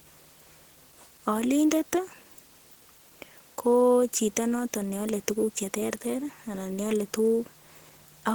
olindet ko hcito noton ne ale tuguk che terter anan ne ale tuguk.